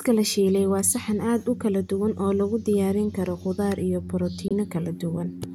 la shiilay waa saxan aad u kala duwan oo lagu diyaarin karo khudaar iyo borotiinno kala duwan.